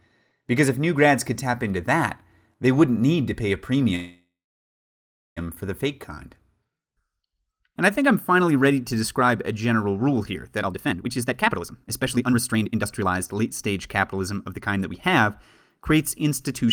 Because if new grads could tap into that, they wouldn't need to pay a premium for the fake kind. And I think I'm finally ready to describe a general rule here that I'll defend, which is that capitalism, especially unrestrained, industrialized, late stage capitalism of the kind that we have, creates institutions,